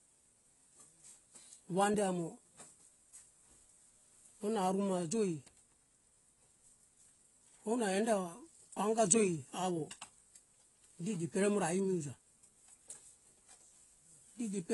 wande amo ona aruma joi ona enda panga joi awo didi peremura ai muja didi